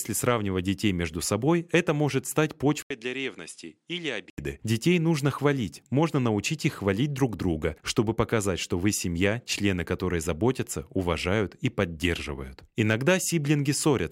сравнивать детей между собой, это может стать почвой для ревности или обиды. Детей нужно хвалить. Можно научить их хвалить друг друга, чтобы показать, что вы семья, члены которой заботятся, уважают и поддерживают. Иногда сиблинги ссорятся,